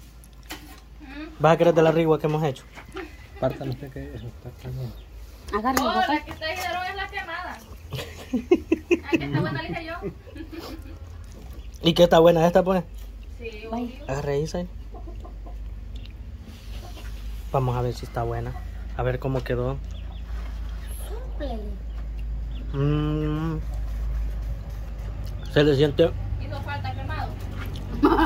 ¿Vas a querer de la rigua que hemos hecho? Pártalo usted que eso está quemado. Agárralo. No, la que ustedes hicieron es la quemada. Aquí está buena, dije yo. ¿Y qué está buena esta, pues? Sí, Agarra ahí, Vamos a ver si está buena. A ver cómo quedó. Súper. Mm. Se le siente. ¿Hizo falta quemado?